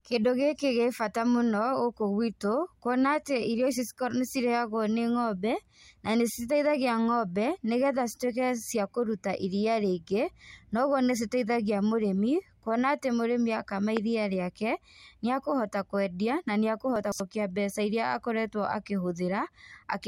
Kĩndũ gĩkĩ gĩ bata mũno, gũkũ gwitũ, kuona atĩ irio ici nĩcirĩagwo nĩ ngombe, na nĩciteithagia ngombe, nĩgetha cituĩke cia kũruta iria rĩingĩ, na ũguo nĩciteithagia mũrĩmi, kuona atĩ mũrĩmi akama iria rĩake, nĩakũhota kwendia na nĩakũhota gũcokia mbeca iria akoretwo akĩhũthĩra,